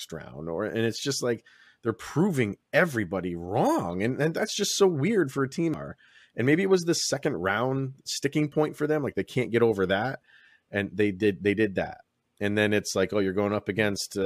round, or and it's just like they're proving everybody wrong. And, and that's just so weird for a team are. And maybe it was the second round sticking point for them. Like they can't get over that. And they did they did that. And then it's like, oh, you're going up against